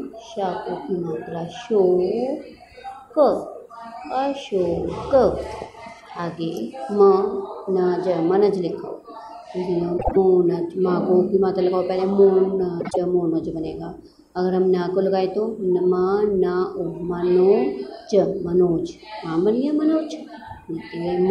शाह की मात्रा शो क अशोक आगे म न ज मनज लिखो मोन माँ को की माता लगाओ पहले मोन ज मोन ज बनेगा अगर हम ना को लगाए तो मा ना ओ मनोज मनोज माँ बन गया मनोज